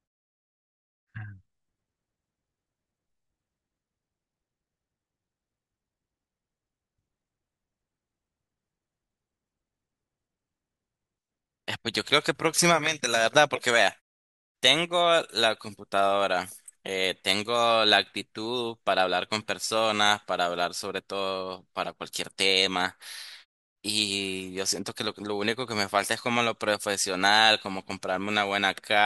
Eh, Pues yo creo que próximamente, la verdad, porque vea, tengo la computadora, eh, tengo la actitud para hablar con personas, para hablar sobre todo, para cualquier tema. Y yo siento que lo, lo único que me falta es como lo profesional, como comprarme una buena